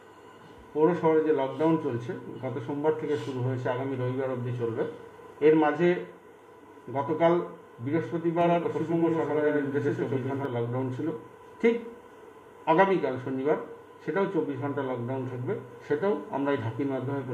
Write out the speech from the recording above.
পৌরশহরে যে লকডাউন চলছে গত সোমবার থেকে শুরু হয়েছে আগামী রবিবার অবধি চলবে এর মাঝে গতকাল বৃহস্পতিবার পশ্চিমবঙ্গ সরকারের নির্দেশে চব্বিশ ঘন্টা লকডাউন ছিল ঠিক আগামীকাল শনিবার সেটাও চব্বিশ ঘন্টা লকডাউন থাকবে সেটাও আমরা এই ঢাকির মাধ্যমে